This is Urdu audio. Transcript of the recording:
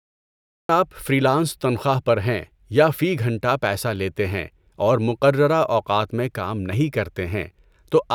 آپ فری لانس تنخواہ پر ہیں یا فی گھنٹہ پیسہ لیتے ہیں اور مقررہ اوقات میں کام نہیں کرتے ہیں، تو